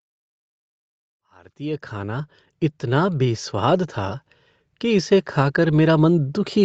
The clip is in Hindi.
रेस्तरां में मिलने वाला भारतीय खाना इतना बेस्वाद था कि इसे खा कर मेरा मन दुखी हो